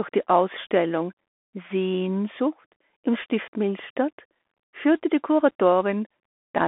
Durch die Ausstellung Sehnsucht im Stift Milstadt führte die Kuratorin